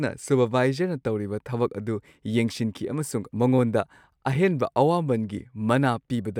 ꯁꯨꯄꯔꯚꯥꯏꯖꯔꯅ ꯇꯧꯔꯤꯕ ꯊꯕꯛ ꯑꯗꯨ ꯌꯦꯡꯁꯤꯟꯈꯤ ꯑꯃꯁꯨꯡ ꯃꯉꯣꯟꯗ ꯑꯍꯦꯟꯕ ꯑꯋꯥꯃꯟꯒꯤ ꯃꯅꯥ ꯄꯤꯕꯗ